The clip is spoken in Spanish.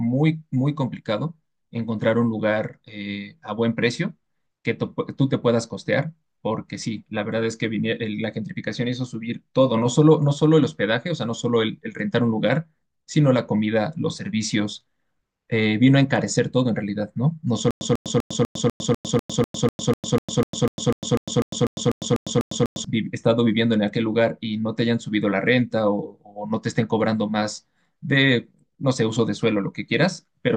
muy, muy complicado encontrar un lugar eh, a buen precio que tú pu- tú te puedas costear, porque sí, la verdad es que vinie- el- la gentrificación hizo subir todo, no solo, no solo el hospedaje, o sea, no solo el, el rentar un lugar, sino la comida, los servicios, eh, vino a encarecer todo en realidad, ¿no? No solo vi- estado viviendo en aquel lugar y no te hayan subido la renta o, o no te estén cobrando más de, no sé, uso de suelo, lo que quieras, pero